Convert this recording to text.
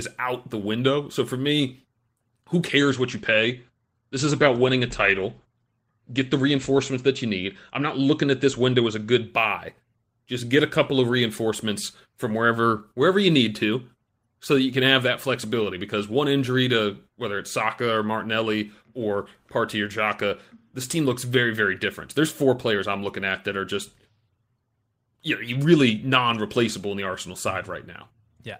is out the window. So for me, who cares what you pay? This is about winning a title. Get the reinforcements that you need. I'm not looking at this window as a good buy. Just get a couple of reinforcements from wherever wherever you need to, so that you can have that flexibility. Because one injury to whether it's Saka or Martinelli or Partey or Xhaka, this team looks very very different. There's four players I'm looking at that are just you know, really non-replaceable in the Arsenal side right now. Yeah,